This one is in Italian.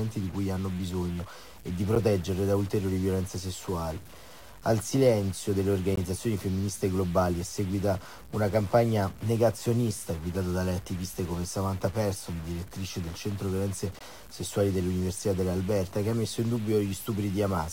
di cui hanno bisogno e di proteggerle da ulteriori violenze sessuali. Al silenzio delle organizzazioni femministe globali è seguita una campagna negazionista guidata dalle attiviste come Samantha Persson, direttrice del Centro Violenze Sessuali dell'Università dell'Alberta, che ha messo in dubbio gli stupri di Hamas.